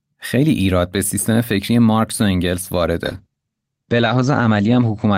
خیلی ایراد به سیستم فکری مارکس و انگلز وارده به لحاظ عملی هم